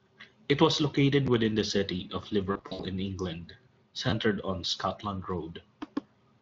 It was located within the city of Liverpool in England, centred on Scotland Road.